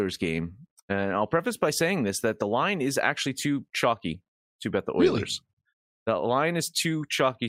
game. And I'll preface by saying this that the line is actually too chalky to bet the Oilers. Really? The line is too chalky